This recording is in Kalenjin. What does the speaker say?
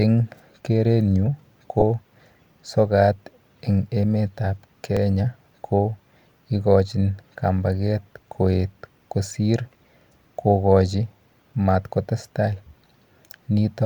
Eng kerenyu ko sokat eng emetap Kenya ko ikochin kampake koet kosir kokochi mat kotestai. Nito